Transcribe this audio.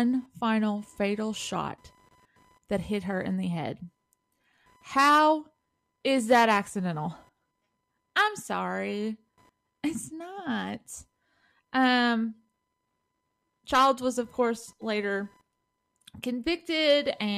final fatal shot that hit her in the head. How is that accidental? I'm sorry. It's not. Um Childs was of course later Convicted,